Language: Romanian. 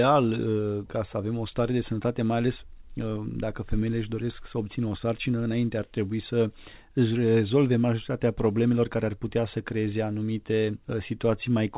ideal uh, ca să avem o stare de sănătate, mai ales Ehm, dacă femeile își doresc să obțină o sarcină, înainte ar trebui să își rezolve majoritatea problemelor care ar putea să creeze anumite eh, situații mai